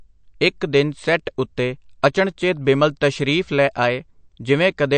ਇਕ ਦਿਨ ਸੈੱਟ ਉਤੇ ਅਚਣਚੇਤ ਬਿਮਲ ਤਸ਼ਰੀਫ ਲੈ ਆਏ, ਜਿਵੇਂ ਕਦੇ